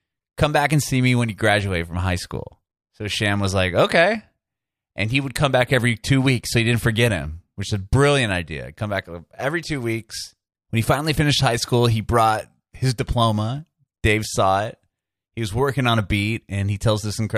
Come back and see me when you graduate from high school." So Cham was like, "Okay," and he would come back every two weeks, so he didn't forget him, which is a brilliant idea. Come back every two weeks. When he finally finished high school, he brought his diploma. Dave saw it. He was working on a beat, and he tells this incredible